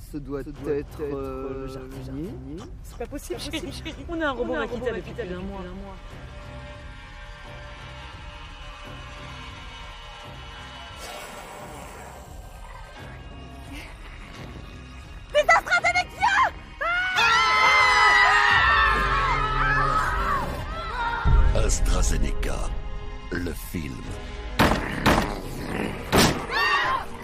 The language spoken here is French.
ce doit être euh, le jardinier. C'est pas possible, chérie. On a un robot Makita depuis plus d'un mois. AstraZeneca, le film.